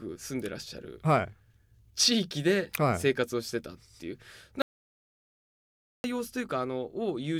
く住んでらっしゃる、はい地域で生活をしてたっていう、はい、な様子というかあのを